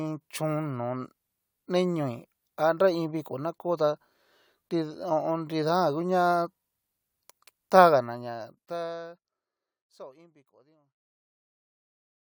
chon no ni ñio a nra iin viko na kó tá nri ho o on. nridajan u'ña taganañá ta xao iin viko dikuan.